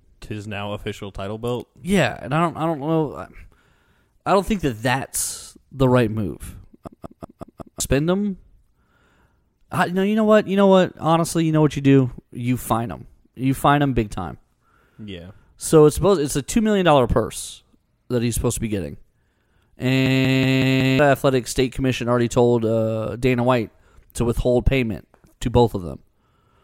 his now official title belt. Yeah, and I don't I don't know I don't think that that's the right move. suspend him. I, no, you know what? You know what? Honestly, you know what you do? You fine him. You fine him big time. Yeah. So it's supposed it's a two million dollar purse that he's supposed to be getting, and Athletic State Commission already told uh, Dana White to withhold payment to both of them.